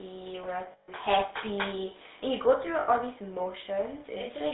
wealthy well to do happy and you go through all this motion it just